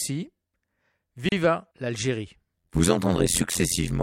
mois-ci, Viva l'Algérie. Vous entendrez successivement